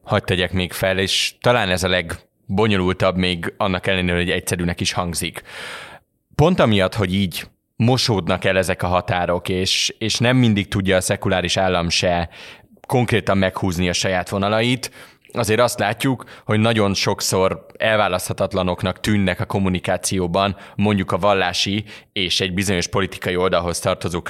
hagyd tegyek még fel, és talán ez a legbonyolultabb, még annak ellenére, hogy egyszerűnek is hangzik. Pont amiatt, hogy így mosódnak el ezek a határok, és, és nem mindig tudja a szekuláris állam se konkrétan meghúzni a saját vonalait, azért azt látjuk, hogy nagyon sokszor elválaszthatatlanoknak tűnnek a kommunikációban mondjuk a vallási és egy bizonyos politikai oldalhoz tartozó